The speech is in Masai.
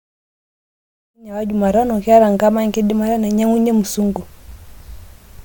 Iratiot lempira te kinyewa Jumatano; Keeeta nkama enkidimata nainyang'unyie Musungu